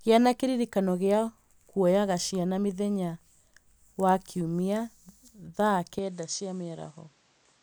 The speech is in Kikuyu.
Gĩa na kĩririkano gĩa kuoyaga ciana mĩthenya wa kiumia thaa kenda cia mĩaraho